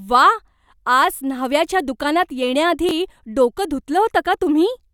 व्वा! आज न्हाव्याच्या दुकानात येण्याआधी डोकं धुतलं होतं का तुम्ही?